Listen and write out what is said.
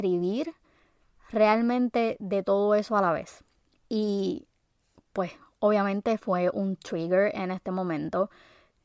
escribir realmente de todo eso a la vez. Y pues obviamente fue un trigger en este momento.